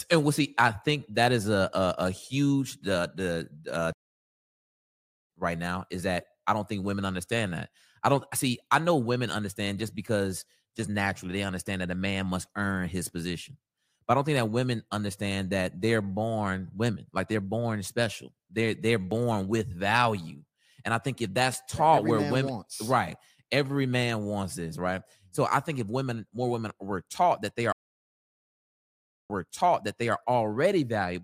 And we'll see, I think that is a a, a huge the the uh, right now is that I don't think women understand that. I don't see. I know women understand just because just naturally they understand that a man must earn his position. But I don't think that women understand that they're born women, like they're born special. They're they're born with value. And I think if that's taught Every where women wants. right, every man wants this, right? So I think if women, more women were taught that they are already valuable,